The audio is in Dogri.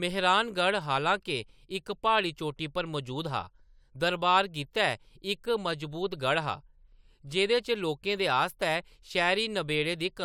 मेहरानगढ़, हालां-के इक प्हाड़ी चोटी पर मजूद हा, दरबार गितै इक मजबूत गढ़ हा, जेह्‌‌‌दे च लोकें दे आस्तै शैह्‌‌‌री नबेड़ें दी